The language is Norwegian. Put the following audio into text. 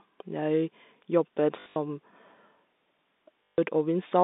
Jeg jobber som øl- og vinsalg.